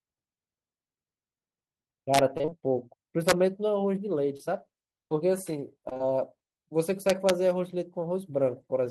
Cara, tem um pouco. Principalmente no arroz de leite, sabe? Porque assim, ah, você consegue fazer arroz de leite com arroz branco, por